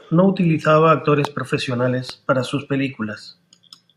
no utilizaba actores profesionales para sus películas.